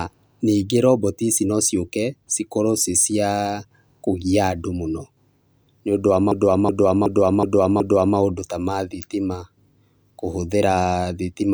ningĩ roboti ici nociũke cikorwo cirĩ cia kũgia andũ mũno, nĩ ũndũ wa maũndũ ta mathitima kũhũthĩra thitima